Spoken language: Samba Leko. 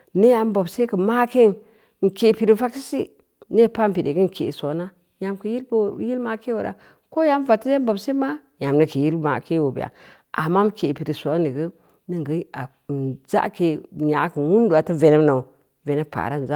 Nee n bob see keu maa kin, n ke’ pireu vagseu si, nee pa’n pireui geu n ke soona, nyam keu yil ma ke oora, ko yan vad teu dan bob sinma, nyam mi keu yil ma’keu wundua da veneb nou veneb pa’ ran